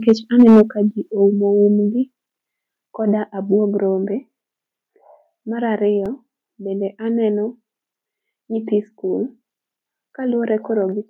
nikech aneno ka jii oumo umgi kod abuog rombe marariyo bende aneno nyithi school kaluwore koro